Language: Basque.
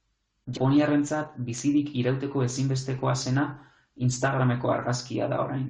Japoniarrentzat bizirik irauteko ezinbestekoa zena, instagrameko argazkia da orain.